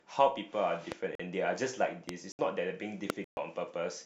how people are different and they are just like this it's not like they are being difficult on purpose